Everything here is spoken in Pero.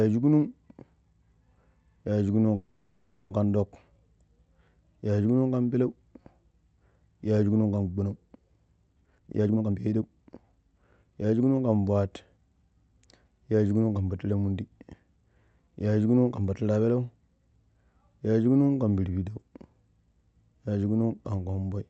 Yagigunun yagigunun kan ɗoƙ yagigunun kan peleu yagigunun kan gbonong yagigunun kan pedɗeu yagigunun kan fwat yagigunun kan patiranmundi yagigunun kan patirapeleu yagigunun kan pirpiɗeu yagigunun ka konvoi